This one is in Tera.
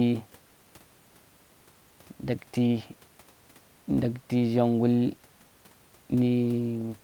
ndakhti zhongul nu